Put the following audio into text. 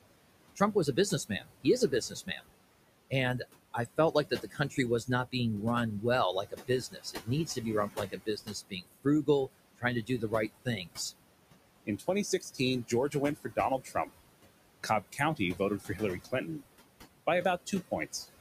Trump was a businessman. He is a businessman. And I felt like that the country was not being run well like a business. It needs to be run like a business, being frugal, trying to do the right things. In 2016, Georgia went for Donald Trump. Cobb County voted for Hillary Clinton by about two points.